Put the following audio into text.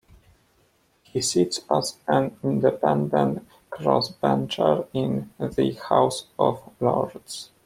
He sits as an independent crossbencher in the House of Lords.